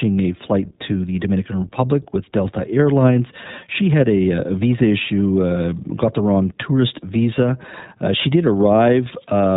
a flight to the Dominican Republic with Delta Airlines. She had a, a uh, visa issue, uh, got the wrong tourist visa. Uh, she did arrive